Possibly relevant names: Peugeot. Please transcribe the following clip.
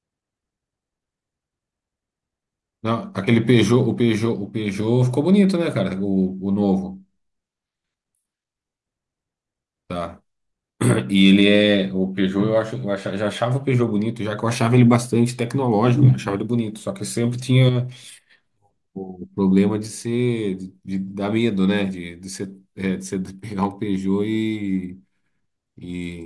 Não, aquele Peugeot, o Peugeot, o Peugeot ficou bonito, né, cara? O, o novo. tá? E ele é, o Peugeot, eu acho, eu acha- já achava o Peugeot bonito, já que eu achava ele bastante tecnológico, eu achava ele bonito, só que sempre tinha o problema de ser, de, de dar medo, né? De, de ser, é, de você pegar um Peugeot e, e